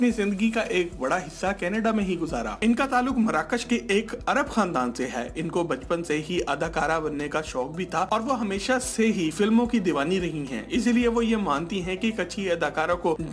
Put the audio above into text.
जिंदगी का एक बड़ा हिस्सा कैनेडा में ही गुजारा इनका ताल्लुक मराकश के एक अरब खानदान से है इनको बचपन से ही अदाकारा बनने का शौक भी था और वो हमेशा से ही फिल्मों की दीवानी रही है इसीलिए वो ये मानती है की अच्छी अदाकारों को